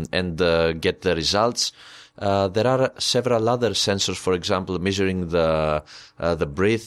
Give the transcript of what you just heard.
and get the results uh, there are several other sensors, for example, measuring the uh, the breath,